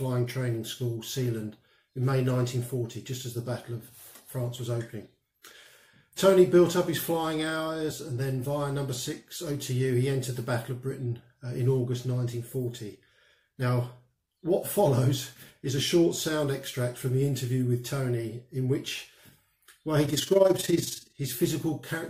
Flying Training School, Sealand, in May 1940, just as the Battle of France was opening. Tony built up his flying hours and then via number six OTU he entered the Battle of Britain uh, in August 1940. Now, what follows is a short sound extract from the interview with Tony in which well, he describes his, his physical